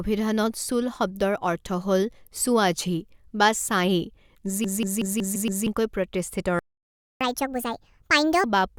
অভিধানত চোল শব্দৰ অৰ্থ হ'ল ছোআঝী বা ছায়েই নতুনকৈ প্ৰতিষ্ঠিত ৰাজ্যক বুজায়, পাণ্ড্য বা